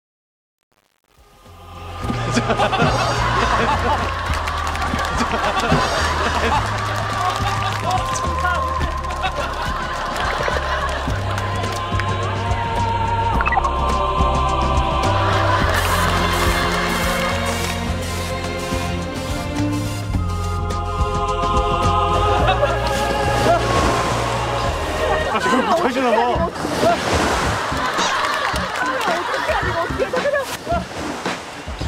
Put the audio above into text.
대단하다.